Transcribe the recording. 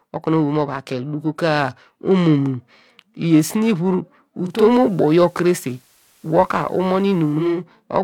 owey mova kel duko ka omomunu iyor esi nu ivur, utom ubo yar krese wor ka umon lnum nu